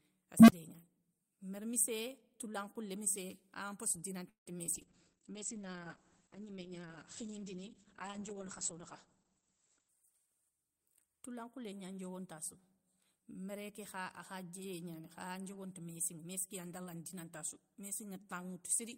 assiré gnani. Mér missé, toula nkhoula missé, ayampossi dinanti méessi, méessi na a gnimé gna khignindini ayandiowono khassono kha. Toula nkhoulé gna ndiowontassou, méré ké kha, akha diéyé gnani, kha aya ndiowonti méessi ŋa, méessi ké ya ndalana dinantassou, méessi ŋa temp nŋwoutou siri,